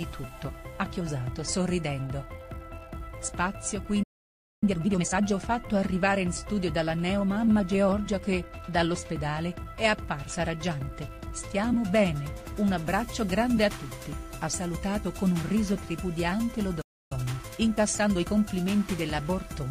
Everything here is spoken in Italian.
di tutto, ha chiosato sorridendo. Spazio quindi ad un videomessaggio fatto arrivare in studio dalla neomamma Georgia che, dall'ospedale, è apparsa raggiante, stiamo bene, un abbraccio grande a tutti, ha salutato con un riso tripudiante Lodonna, incassando i complimenti dell'abortone,